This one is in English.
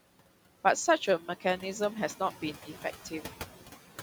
but such a mechanism has not been effective